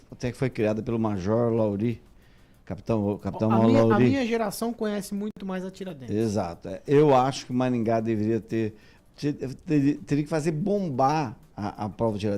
até que foi criada pelo Major Lauri, Capitão, Capitão a minha, a minha, geração conhece muito mais a Tiradentes. Exato. Eu acho que Maringá deveria ter. Teria, que fazer bombar a, a prova de